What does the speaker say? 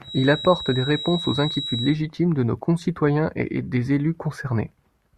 Il apporte des réponses aux inquiétudes légitimes de nos concitoyens et des élus concernés.